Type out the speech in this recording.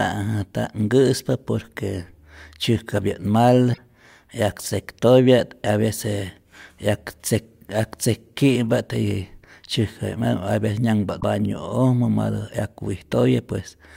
nta't nkä'spa por que tzyäjkapya't mal, 'yak tzektoyat, a vece 'yak 'yak tzek ki'mpa't, y tzäjkapya't mal, a vece nyanhpa't bañu'ojmä matä 'yak wijtoye, pues